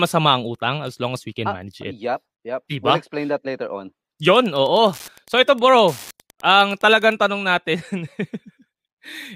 masama ang utang as long as we can ah, manage it. Yep, yep. Diba? We'll explain that later on. Yon, oo. So ito bro, ang talagang tanong natin